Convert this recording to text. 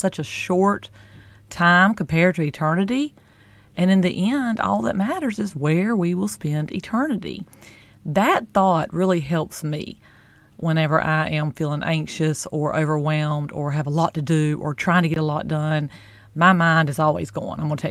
such a short time compared to eternity. And in the end, all that matters is where we will spend eternity. That thought really helps me whenever I am feeling anxious or overwhelmed or have a lot to do or trying to get a lot done, my mind is always going. I'm going to tell